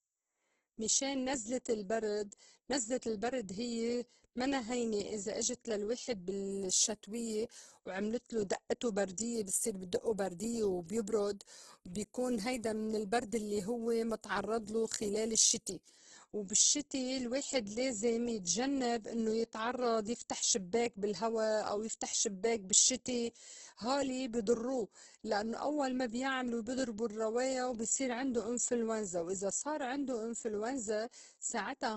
مِشان نَزْلت البرد، نزلت البرد هيّ مَنَا هينة إذا اجت للواحد بالشتويّة وعملتلو دئّتو برديّة بصير بدئّو برديّة وبيبرد بيكون هيدا من البرد يلّي هو متعرّض له خِلال الشّتي، وبالشّتي الواحد لازم يتجنّب إنّو يتعرّض يفتح شبّاك بالهواء أو يفتح شبّاك بالشّتي هولي بي ضرّو لإنّو أول ما بيعملو بيضربو الرّواية وبي صير عِنده إنفلونزا، وإذا صار عِندو إنفلونزا ساعتا